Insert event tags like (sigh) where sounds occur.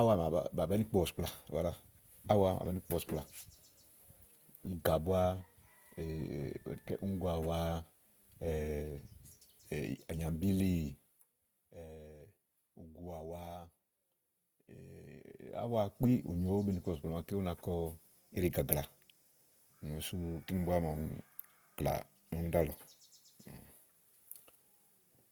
áwa màa bèé ni kpo bɔ̀sìkplà áwa màa bèé ni kpo bɔ̀sìkplà, ìká bua uŋúgoàwa (hesitation) ànyàbílì (hesitation) uguàwa (hesitation) áwa kpi u nyo màaké ówó be ni kpo bɔ̀sìkplà ú na kɔ íɖìgagla úni sú máa ɔmi klà úni búá ɖálɔ̀ɔ.